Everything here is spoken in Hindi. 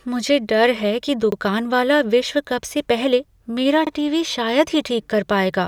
मुझे डर है कि दुकान वाला विश्व कप से पहले मेरा टीवी शायद ही ठीक कर पाएगा।